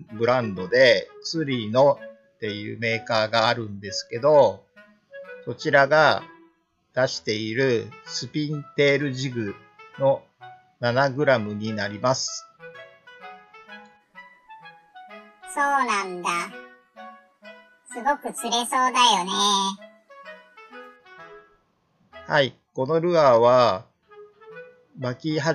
ブランドで、釣りのっていうメーカーがあるんですけど、そちらが出しているスピンテールジグの 7g になります。そうなんだ。すごく釣れそうだよね。はい。このルアーは、巻き始